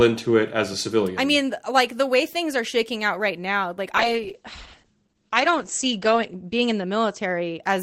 into it as a civilian. I mean, like the way things are shaking out right now, like I I don't see going being in the military as